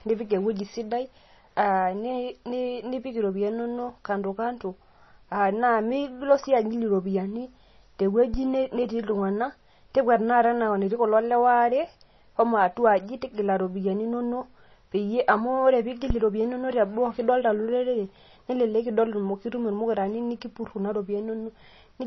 nipk ewueji sidai, nipik iropiyinai inonok kando kando naa nimilo sii agil iropiyinai tewueji netii iltung'anak, tipika tenakata anaa ene netii kule lewa aare, shomo atuaji tigila ropiyiani inonok amu ore peyie igil iropiyiani inonok teboo kidolita olorere kelelek kitum ilmukurani nikipurr kuna ropiyiani inonok.